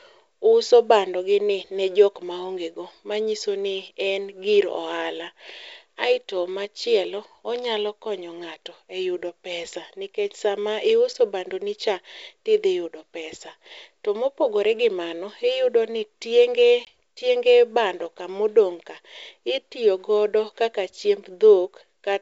uso bando nigi ne jok maonge go, manyiso ni en gir ohala. Aeto machielo onyalo konyo ng'ato e yudo pesa nikech sama iuso bandonicha, tidhi yudo pesa. To mopogore gi mano, iyudo ni tieng'e bandoka modongo' ka itiyo godo kaka chiemb dhok kata